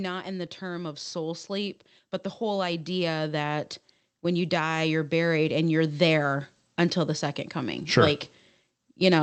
not in the term of soul sleep, but the whole idea that when you die, you're buried and you're there until the second coming. Sure. Like, you